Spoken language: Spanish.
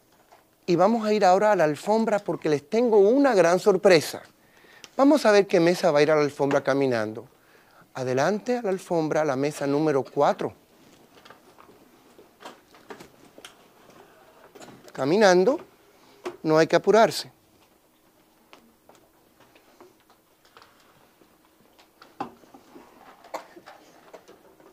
Y vamos a ir ahora a la alfombra porque les tengo una gran sorpresa. Vamos a ver qué mesa va a ir a la alfombra caminando. Adelante a la alfombra, la mesa número 4. Caminando, no hay que apurarse.